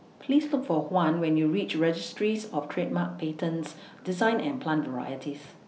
Please Look For Juan when YOU REACH Registries of Trademarks Patents Designs and Plant Varieties